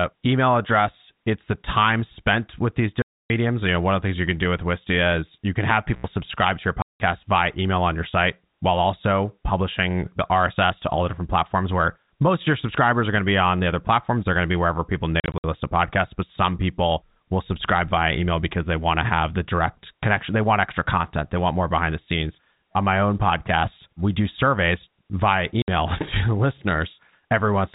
email address, it's the time spent with these mediums. You know, one of the things you can do with Wistia is you can have people subscribe to your podcast via email on your site while also publishing the RSS to all the different platforms where most of your subscribers are going to be on the other platforms. They're going to be wherever people natively listen to podcasts, but some people will subscribe via email because they want to have the direct connection. They want extra content, they want more behind the scenes. On my own podcast, we do surveys via email to listeners every once